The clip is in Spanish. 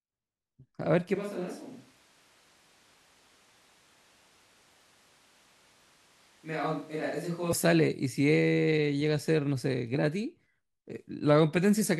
A ver qué pasa con eso. Mira, aunque- mira, ese juego sale y si eh, llega a ser, no sé, gratis, eh, la competencia se